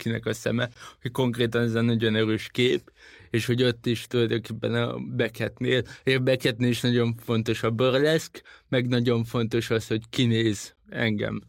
kinek a szeme, hogy konkrétan ez a nagyon erős kép, és hogy ott is tulajdonképpen a beketnél, és beketnél is nagyon fontos a burleszk, meg nagyon fontos az, hogy kinéz engem,